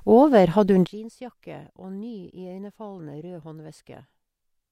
Over hadde hun jeansjakke og ny iøynefallende rød håndveske.